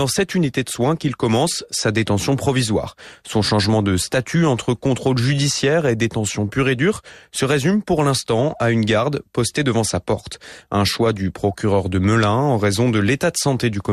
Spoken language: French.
dans cette unité de soins qu'il commence sa détention provisoire. Son changement de statut entre contrôle judiciaire et détention pure et dure se résume pour l'instant à une garde postée devant sa porte. Un choix du procureur de Melun en raison de l'état de santé du